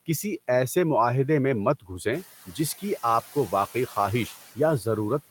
کسی ایسے معاہدے میں مت گھسیں جس کی آپ کو واقعی خواہش یا ضرورت